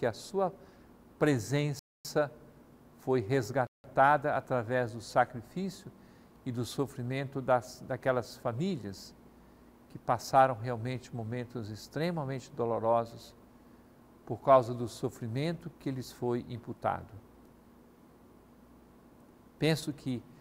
a sua presença foi resgatada através do sacrifício e do sofrimento das, daquelas famílias que passaram realmente momentos extremamente dolorosos por causa do sofrimento que lhes foi imputado. Penso que